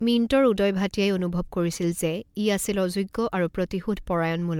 মিন্ট'ৰ উদয় ভাটিয়াই অনুভৱ কৰিছিল যে ই আছিল অযোগ্য আৰু প্ৰতিশোধপৰায়ণমূলক।